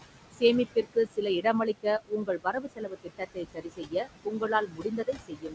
சேமிப்பிற்கு சில இடமளிக்க உங்கள் வரவுசெலவுத் திட்டத்தை சரிசெய்ய உங்களால் முடிந்ததைச் செய்யுங்கள்.